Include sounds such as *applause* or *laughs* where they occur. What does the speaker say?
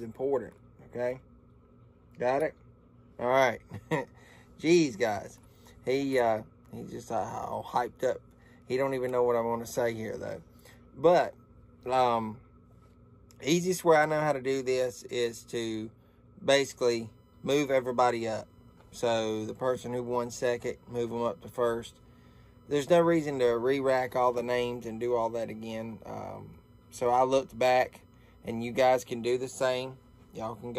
important. Okay? Got it? All right. *laughs* Jeez, guys. He uh, he just uh, all hyped up. He don't even know what I want to say here, though. But um, easiest way I know how to do this is to basically move everybody up. So the person who won second, move them up to first. There's no reason to re-rack all the names and do all that again. Um, so I looked back and you guys can do the same. Y'all can